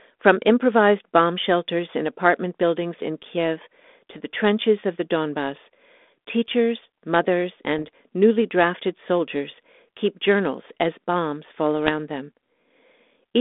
From improvised bomb shelters in apartment buildings in Kiev to the trenches of the Donbass, teachers, mothers, and newly drafted soldiers keep journals as bombs fall around them.